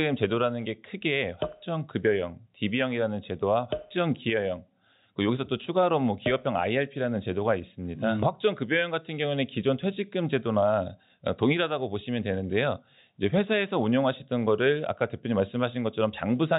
제도라는 게 크게 확정급여형, DB형이라는 제도와 확정기여형 여기서 또 추가로 뭐 기업형 IRP라는 제도가 있습니다. 음. 확정 급여형 같은 경우는 기존 퇴직금 제도나 어, 동일하다고 보시면 되는데요. 이제 회사에서 운영하시던 거를 아까 대표님 말씀하신 것처럼